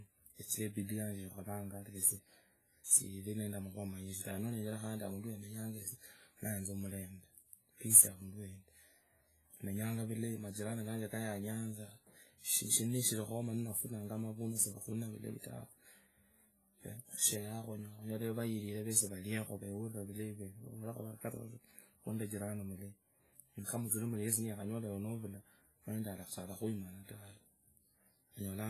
Kachira ebidi yanje yakhuranga ata esie sendi nende makhuua manyinji taa, nuleanjera khandi avundu wamenyanga indayaanza mulemba peace uvundu wendi, khumenyanga vulayi, majirani kanje kayanyanza shindu shenesho, ninafunanga mavuno, sirafunire vosi veurire vulayi vwene, vari katoto, khunejirani mulayi khumutsuru yesiyakhanyola ewenayula, emanyire endi alakhamanataa. Onyalanga